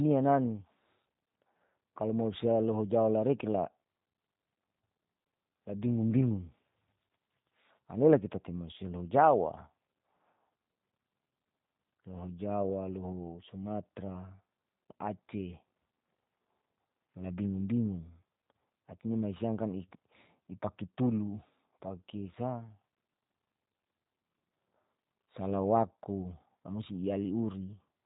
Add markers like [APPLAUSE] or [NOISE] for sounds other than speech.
mainian'nan kalo malosia loho jawa lareki la labingung-bingung alelak tati malosia lo jawa. loho jawa, loho sumatra, aceh la bingung bingung atinya maisiam kan ipaki tulu paki [HESITATION] salawaku amusi iali uri.